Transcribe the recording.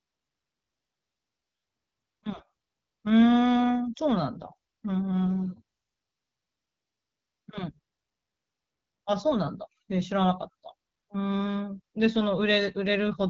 うん。うーん。そうなんだ。うーん。うん。あ、そうなんだ。え、知らなかった。うーん。で、その売れ、売れるほ